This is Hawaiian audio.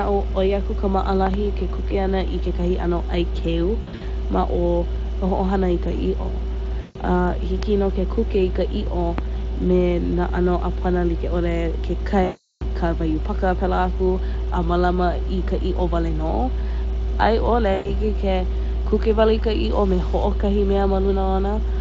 mana’o, ‘oi aku ka ma’alahi ke kuke ‘ana i kekahi ‘ano ‘ai keu ma o ka ho’ohana i ka i’o. A hiki nō ke kuke i ka i’o me nā ‘ano ‘āpana like’ole, ke ka waiū paka a pēlā aku…a mālama i ka i’o wale nō. A i ‘ole hiki ke kuke wale i ka i’o me ho’okahi mea ma luna ona,